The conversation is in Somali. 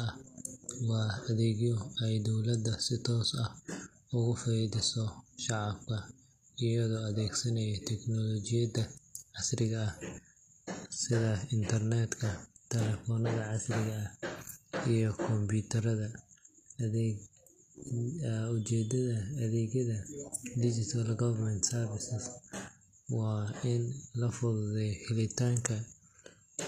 ah waa adeegyo ay dowladda si toos ah ugu fidiso shacabka iyadoo adeegsanaysa teknoolojiyadda casriga ah sida internetka, taleefannada casriga ah iyo kombiyuutarada. Ujeedada adeegyada digital government services waa in la fududeeyo helitaanka